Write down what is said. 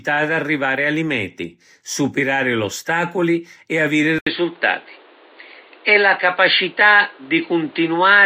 d’arrivari a li meti, supirari l’ostaculi e aviri risultati. È la capacità di cuntinuari